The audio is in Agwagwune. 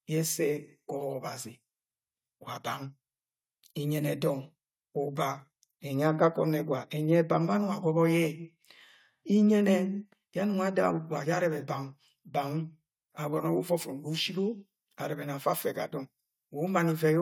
yẹ ẹsẹ ga ọbọk Ọbazi wa banga iyẹnẹ dọng uba. Ẹnyi ẹ bang bẹ anong agọbọ yẹ. Iyẹnẹ yẹ anọng ada ukpuga aja arẹbẹ bang. Bang wẹ uvọvọ vọn agọnọ wa uship o! Arẹbẹni afa afẹ ga dọng, wa umani ivei